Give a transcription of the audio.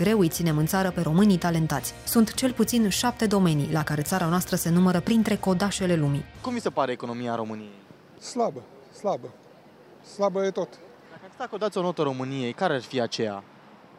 greu îi ținem în țară pe românii talentați. Sunt cel puțin șapte domenii la care țara noastră se numără printre codașele lumii. Cum vi se pare economia României? Slabă, slabă. Slabă e tot. Dacă ați dați o notă României, care ar fi aceea?